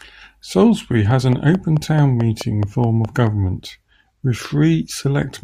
Salisbury has an Open Town Meeting form of government, with three Selectmen.